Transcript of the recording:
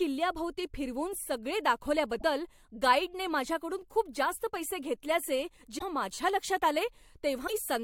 किल्ल्याभोवती फिरवून सगळे दाखवल्याबद्दल गाईडने माझ्याकडून खूप जास्त पैसे घेतल्याचे जेव्हा माझ्या लक्षात आले तेव्हा मी